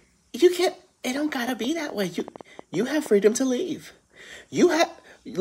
you can't, it don't gotta be that way. You, you have freedom to leave. You have, look